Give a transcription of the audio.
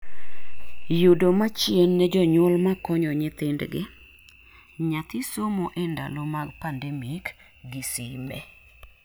yudo machien ne jonyuol makonyo nyithindgi - nyathi somo e ndalo mag pandemic gi sime